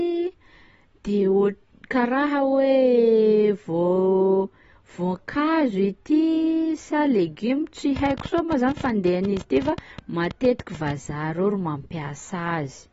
de oha- karaha hoe voa- voankazo ity sa legioma, tsy haiko saiko soa ma zany fandehan'izy ty fa matetiky vazaha reo ro mampiasa azy.